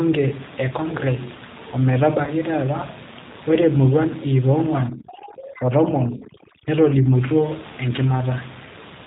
ebunge e Congress, ometabaiki tata ore muruan iip onguan otomon netolimutuo enkimata.